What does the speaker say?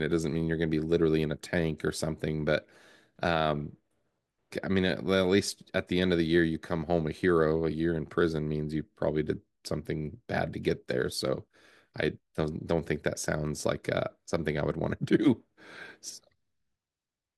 it doesn't mean you're going to be literally in a tank or something, but um, I mean, at, well, at least at the end of the year, you come home a hero. A year in prison means you probably did something bad to get there. So I don't don't think that sounds like uh, something I would want to do. So,